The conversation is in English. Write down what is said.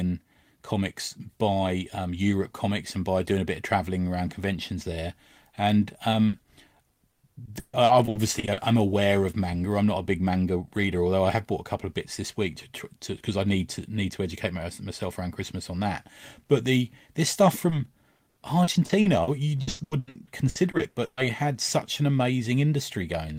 comics by um, Europe Comics and by doing a bit of travelling around conventions there. And um, I've obviously I'm aware of manga. I'm not a big manga reader, although I have bought a couple of bits this week to because I need to need to educate myself around Christmas on that. But the this stuff from Argentina, you just wouldn't consider it, but they had such an amazing industry going